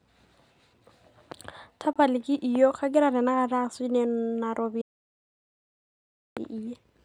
tapalaki iyiok ,kagira tenakata asuj nena ropiyani iyie